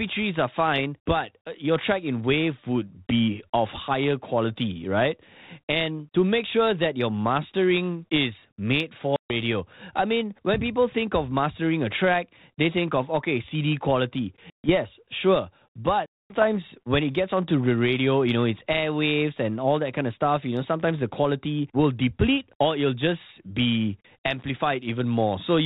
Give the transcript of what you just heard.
MP3s are fine, but uh, your track in Wave would be of higher quality, right? And to make sure that your mastering is made for radio. I mean, when people think of mastering a track, they think of, okay, CD quality. Yes, sure. But sometimes when it gets onto the radio, you know, it's airwaves and all that kind of stuff, you know, sometimes the quality will deplete or it'll just be amplified even more. So you